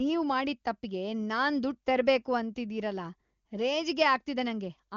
ನೀವ್‌ ಮಾಡಿದ್‌ ತಪ್ಪಿಗೆ ನಾನ್‌ ದುಡ್ಡ್‌ ತೆರ್ಬೇಕು ಅಂತಿದೀರಲ, ರೇಜಿಗೆ ಆಗ್ತಿದೆ ನಂಗೆ!